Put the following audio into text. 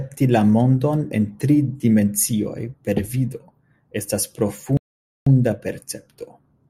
la mondon en tri dimensioj per vido estas profunda percepto.